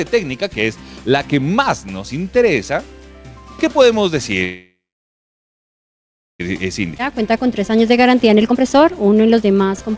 técnica, que es la que más nos interesa, ¿qué podemos decir, eh, Cindy? cuenta con tres años de garantía en el compresor, uno en los demás